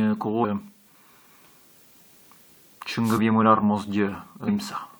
te një vend i madh si mënd jetë Roma o një vend shtu atje tundem me i mezzi,